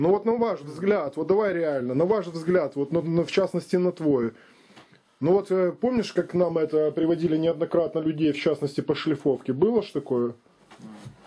вот на ваш взгляд, вот давай реально, на ваш взгляд, вот ну, ну, в частности на твой. Ну вот э, помнишь, как нам это приводили неоднократно людей, в частности по шлифовке? Было ж такое?